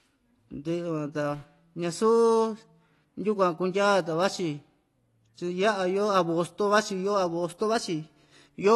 ndɨꞌɨ van ta ñasuu yukuan kundyao ta vachi chi yaꞌa yoo abosto vachi yoo abosto vachi yoo